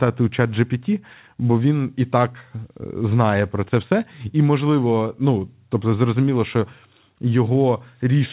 у чат GPT, бо він і так е, знає про це все. І, можливо, ну тобто, зрозуміло, що його